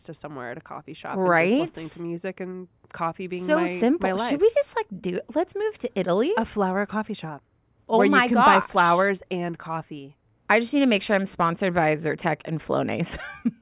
somewhere at a coffee shop, right? listening to music and coffee being so my, simple. My life. Should we just like do? It? Let's move to Italy, a flower coffee shop. Oh where my you can gosh. buy flowers and coffee. I just need to make sure I'm sponsored by Zyrtec and Flonase.